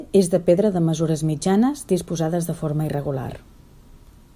és de pedra de mesures mitjanes disposades de forma irregular.